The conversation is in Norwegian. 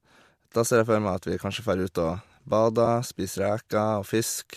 Da ser jeg for meg at vi kanskje fær ut og bader, spiser reker og fisk.